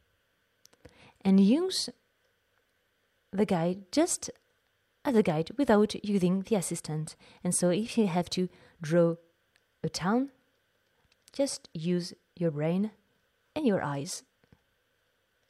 and use the guide just as a guide without using the assistant. And so if you have to draw a town, just use your brain and your eyes.